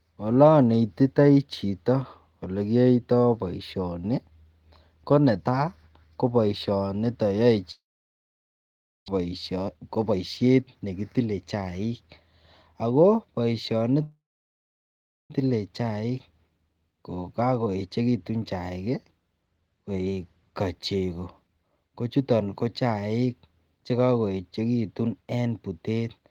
Olonetitoi chito olekiyoito boishoni ko netaa ko boishoni yoee ko boishet nekitile chaik ak ko boishoniton ketile chaik ko kokoechekitun chaik koik kocheko, ko chuton ko chaik chekokoyechekitun en butet